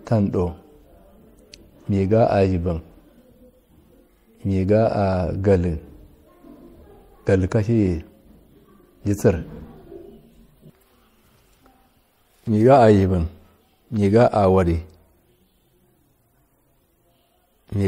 miga azyibun miga agatli gatlikashi jisir migazibun miga awari